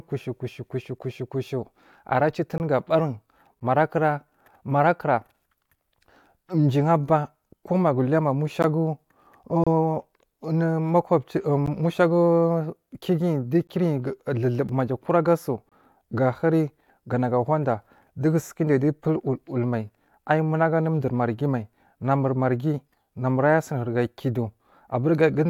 kushu kushu kushu aracitiri gabarin marakura ma kira ji abaa ku magu aluya ma mushagu u unur makabci meshagu kiguyi du kiryi duclubu ma ku gasu ga ahuri ganagu ahoda du gu suka da du pul ul ul mai ayi munagu anur dur magimai na murmargi na mur ayasin ruga kidu abur